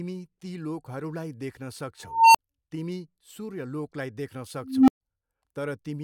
तिमी ती लोकहरूलाई देख्न सक्छौ, तिमी सूर्यलोकलाई देख्न तर तिमी